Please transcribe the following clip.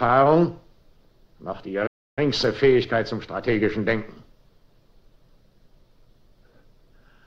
Erfahrung, noch die geringste Fähigkeit zum strategischen Denken.